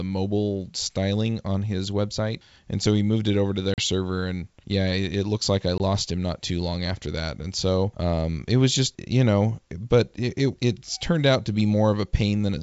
mobile styling on his website and so he moved it over to their server and yeah it, it looks like i lost him not too long after that and so um, it was just you know but it, it, it's turned out to be more of a pain than it's